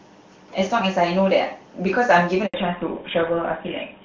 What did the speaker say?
as long as I know that because I'm given chance to travel I feel like